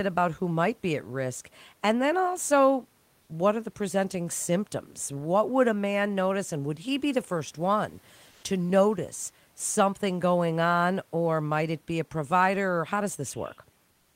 about who might be at risk, and then also what are the presenting symptoms? What would a man notice, and would he be the first one to notice something going on, or might it be a provider, or how does this work?